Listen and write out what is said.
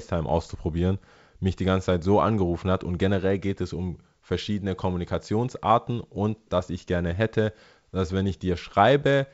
FaceTime auszuprobieren, mich die ganze Zeit so angerufen hat. Und generell geht es um verschiedene Kommunikationsarten und dass ich gerne hätte, dass wenn ich dir schreibe,